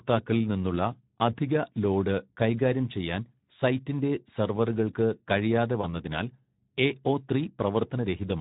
ഉപയോക്താക്കളിൽ നിന്നുള്ള അധിക ലോഡ് കൈകാര്യം ചെയ്യാൻ സൈറ്റിന്റെ സെർവറുകൾക്ക് കഴിയാതെ വന്നതിനാൽ എഒ ത്രി പ്രവർത്തനരഹിതമായി.